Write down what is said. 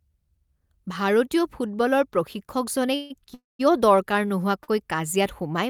ভাৰতীয় ফুটবলৰ প্ৰশিক্ষকজনে কিয় দৰকাৰ নোহোৱাকৈ কাজিয়াত সোমায়